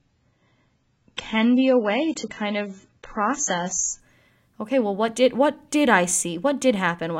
can be a way to kind of process okay well what did what did i see what did happen when